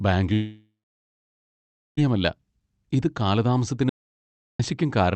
ബാംഗ്ലൂരിലെ വിശ്വസനീയമല്ലാ. ഇത് കാലതാമസത്തിനും, നിരാശയ്ക്കും